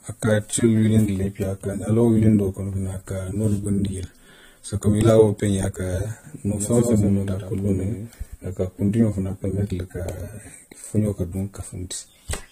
a ka tiolu wulindi de le, iyoo, a la wo wulindoo kono loŋ a ka noolu bondi jee. Se komiŋ i la wo peňee a ka noo, feŋ woo feŋ mu noo ti, a ka wolu bo le, a ka kuntiňoo fanaŋ perimeetiri ka, foňoo ka duŋ ka funti